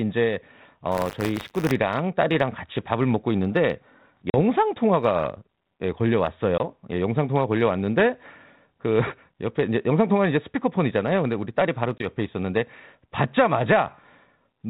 이제 어, 저희 식구들이랑 딸이랑 같이 밥을 먹고 있는데 영상 통화가 예, 걸려 왔어요. 예, 영상 통화 걸려 왔는데 그 옆에 이제 영상 통화는 이제 스피커폰이잖아요. 근데 우리 딸이 바로 또 옆에 있었는데 받자마자